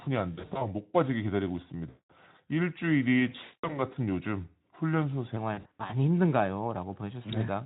오픈이 안 돼서 목 빠지게 기다리고 있습니다. 일주일이 7년 같은 요즘 훈련소 생활 많이 힘든가요? 라고 보내주셨습니다.